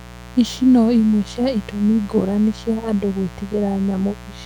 ici no imwe cia itũmi ngũrani cia andũ gwĩtigĩra nyamu ici.